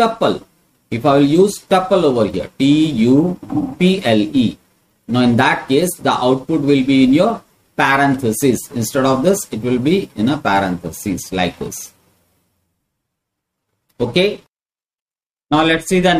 tuple if i will use tuple over here t u p l e now in that case the output will be in your Parenthesis. Instead of this, it will be in a parenthesis like this. Okay. Now let's see the